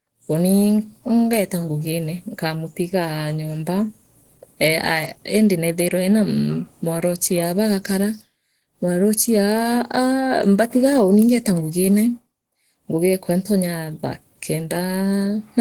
uuni ngeetaa ngugine nkamutiga nyomba ee aa iindi neethaira eena muntu mwarochia bagakara mwarochia aa mbatigaa uni ngeta ngugine ngugiekwa ntonyaa thaa kenda na